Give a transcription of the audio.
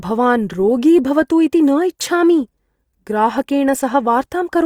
भवान् रोगी भवतु इति न इच्छामि। ग्राहकेण सह वार्तां